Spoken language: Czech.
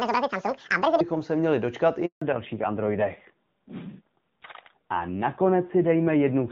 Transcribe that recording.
zobrazit Samsung a brzy bychom se měli dočkat i dalších Androidech. A nakonec si dejme jednu